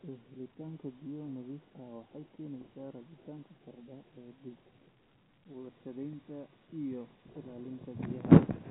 ee helitaanka biyo nadiif ah waxay keenaysaa rabitaanka korodhka ah ee dib u warshadaynta iyo ilaalinta biyaha.